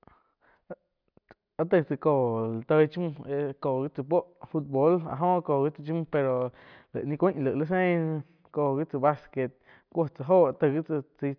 Áh toi tsá kó la toi cha mü éh ko gi tsá puo fut bol áh joh ko gi tsa laig cha mü pero laig ni cuain lai li sein ná kó gi tsá basquet cuo tsá óho taig gi tsai